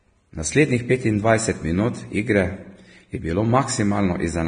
Naslednjih petindvajset minut igre je bilo maksimalno